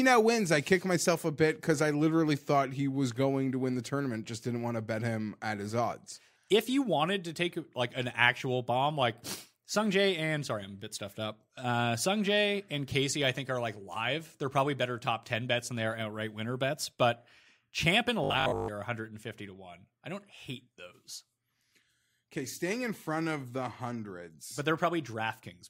Finau wins. I kick myself a bit because I literally thought he was going to win the tournament. Just didn't want to bet him at his odds. If you wanted to take like an actual bomb, like Sungjae and sorry, I'm a bit stuffed up. Uh, Sungjae and Casey, I think are like live. They're probably better top ten bets than they are outright winner bets. But Champ and Lowry are 150 to one. I don't hate those. Okay, staying in front of the hundreds. But they're probably DraftKings